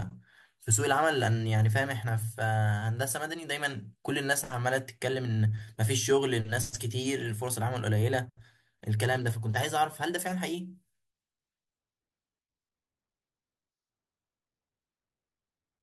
في سوق العمل لان يعني فاهم احنا في آه، هندسه مدني دايما كل الناس عماله تتكلم ان مفيش شغل الناس كتير فرص العمل قليله الكلام ده فكنت عايز اعرف هل ده فعلا حقيقي